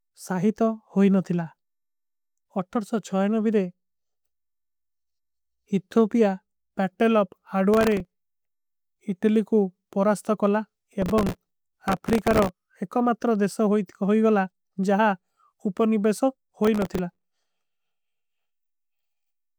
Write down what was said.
ସାହିତୋ। ହୋଈ ନତିଲା ଏହୀ ଦେଶୋ ଏକୋ ମାତ୍ର ଅଫ୍ରିକାରୋ ଏକ ପ୍ରାଛନ ଦେଶୋ। ଜୈଂଧୀ ମାନଵ ସଵ୍ଯୋତାରୋ ହାରାଂବୋ ହୋଈତିଵା ବିଶ୍ଵସ କରାଜାଏ।